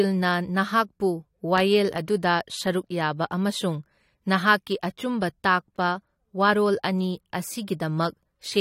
ꯎꯀꯤꯜꯅ ꯅꯍꯥꯛꯄꯨ ꯋꯥꯥꯌꯦꯜ ꯑꯗꯨꯗ ꯁꯔꯨꯛ ꯌꯥꯕ ꯑꯃꯁꯨꯡ ꯅꯍꯥꯛꯀꯤ ꯑꯆꯨꯝꯕ ꯇꯥꯛꯄ ꯋꯥꯔꯣꯜ ꯑꯅꯤ ꯑꯁꯤꯒꯤꯗꯃꯛ ꯁꯦꯝ